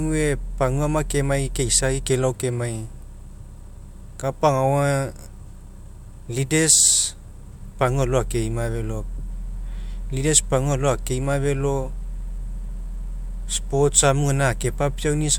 keague paguama kemai keisai kelao kemai kapa agao aga, leaders pagua alo akeima felo. Leaders pagua alo akeima felo sports amu gaina akepapiauni